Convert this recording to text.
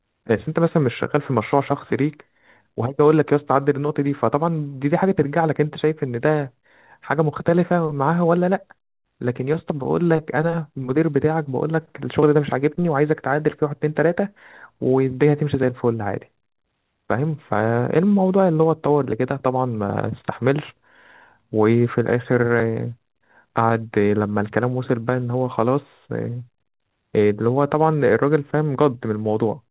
اصل انت مثلا مش شغال في مشروع شخصي ليك وهاجي اقول لك يا اسطى عدل النقطه دي فطبعا دي دي حاجه ترجع لك انت شايف ان ده حاجه مختلفه معاها ولا لا لكن يا اسطى بقول لك انا المدير بتاعك بقول لك الشغل ده مش عاجبني وعايزك تعدل فيه واحد اتنين تلاته والدنيا هتمشي زي الفل عادي فاهم فالموضوع اللي هو اتطور لكده طبعا ما استحملش وفي الاخر آه، قعد آه، لما الكلام وصل بقى ان هو خلاص آه، آه، اللي هو طبعا الراجل فاهم جد من الموضوع